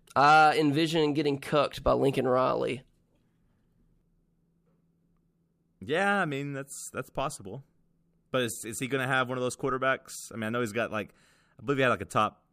I envision getting cucked by Lincoln Riley. Yeah, I mean that's that's possible. But is is he going to have one of those quarterbacks? I mean, I know he's got like, I believe he had like a top